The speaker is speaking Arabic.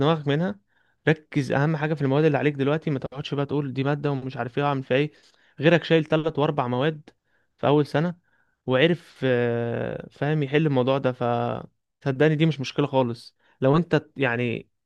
دماغك منها ركز اهم حاجه في المواد اللي عليك دلوقتي ما تقعدش بقى تقول دي ماده ومش عارف ايه اعمل فيها ايه غيرك شايل ثلاث واربع مواد في اول سنه وعرف آه، فاهم يحل الموضوع ده ف صدقني دي مش مشكله خالص لو انت يعني